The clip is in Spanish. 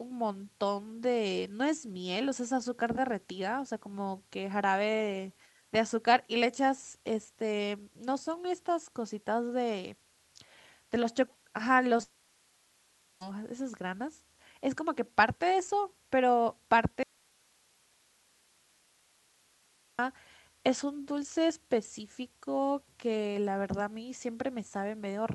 un montón de, no es miel, o sea, es azúcar derretida, o sea, como que jarabe de, de azúcar y le echas, este, no son estas cositas de de los cho- ajá, los, esas granas, es como que parte de eso, pero parte encima. Es un dulce específico que la verdad a mí siempre me sabe medio